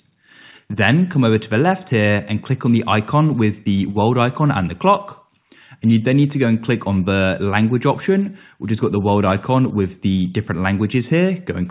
Then come over to the left here and click on the icon with the world icon and the clock. And you then need to go and click on the language option, which has got the world icon with the different languages here. Go and